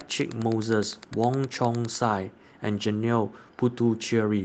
Catchick Moses Wong Chong Sai and Janil Puthucheary